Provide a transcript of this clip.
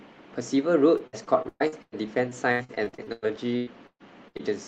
Percival Road Ascot Rise and Defence Science and Technology Agency